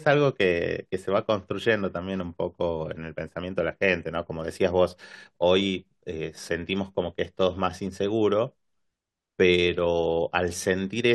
algo que, que se va construyendo también un poco en el pensamiento de la gente, ¿no? Como decías vos, hoy eh, sentimos como que es todo más inseguro pero al sentir